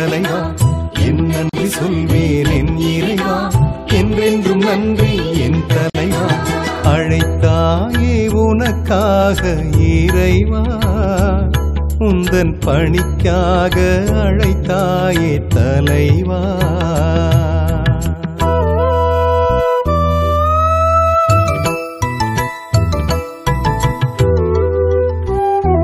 தலைவா என் நன்றி சொல்வேன் என் இறைவா என்றென்றும் நன்றி என் தலைவா அழைத்தாயே உனக்காக இறைவா உந்தன் பணிக்காக அழைத்தாயே தலைவா